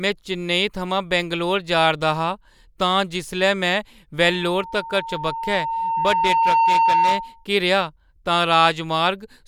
में चेन्नई थमां बैंगलोर जा’रदा हा तां जिसलै में वेल्लोर तक्कर चबक्खै बड्डे ट्रक्कें कन्नै घिरेआ तां राजमार्ग